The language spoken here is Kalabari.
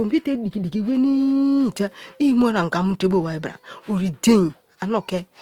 te diki-diki wenii imue-anga mu te bobari bra ori dein ane o ke